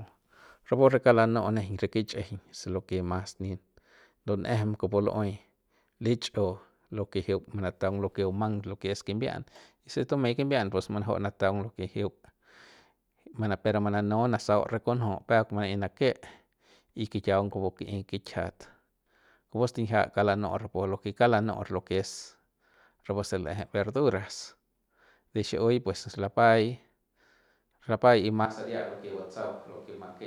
rapu re kauk lanu'u nejeiñ re kich'ijiñ se de loke mas nip lun'ejem kupu lu'uei lichi'u lo ke jiuk manataung lo ke bumang lo ke es kimbi'an y si tumey kimbi'an pus manaju'u nataung lo ke jiuk pero ma mananu nasau re kunju' peuk manaey manake y kikiaung kupu ki'i kikjiat kupu stinjia ka lanu'u rapu re ka lanu lo ke es rapu se l'ejep verduras de xi'iui pues es lapai rapai y mas saria lo ke batsau lo ke make